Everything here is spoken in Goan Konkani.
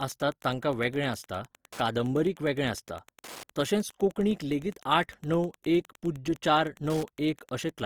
आसतात तांकां वेगळें आसता, कादंबरीक वेगळें आसता. तशेंच कोंकणीक लेगीत आठ णव एक पूज्य चार णव एक अशें